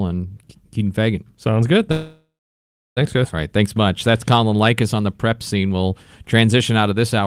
on Keaton Feagin. Sounds good. Thanks, guys. All right. Thanks much. That's Colin Likas on the prep scene. We'll transition out of this hour